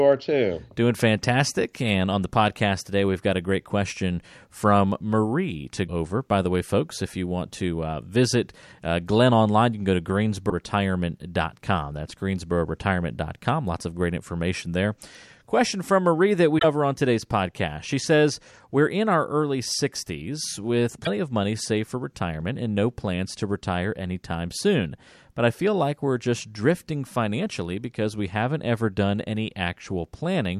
are too. Doing fantastic. And on the podcast today, we've got a great question from Marie to over. By the way, folks, if you want to uh, visit uh, Glenn online, you can go to greensbororetirement.com. That's greensbororetirement.com. Lots of great information there. Question from Marie that we cover on today's podcast. She says, We're in our early 60s with plenty of money saved for retirement and no plans to retire anytime soon. But I feel like we're just drifting financially because we haven't ever done any actual planning.